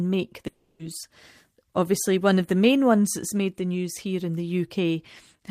make the news. Obviously, one of the main ones that's made the news here in the UK